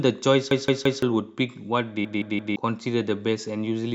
the choice most people would pick what they consider the best and usually